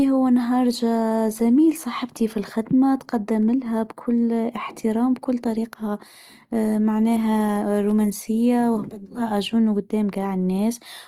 هو نهار جميل صاحبتي في الخدمه تقدم لها بكل أحترام بكل طريقه معناها رومانسيه قدام جاع الناس